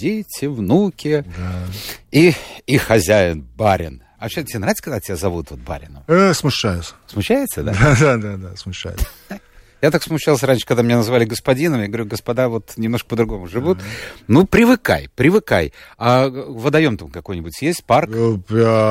дети, внуки да. и, и хозяин, барин. А вообще, тебе нравится, когда тебя зовут вот барином? Э, смущаюсь. Смущается, да? Да, да, да, да смущаюсь. Я так смущался раньше, когда меня называли господином. Я говорю, господа вот немножко по-другому живут. Ну, привыкай, привыкай. А водоем там какой-нибудь есть? Парк? Э, э,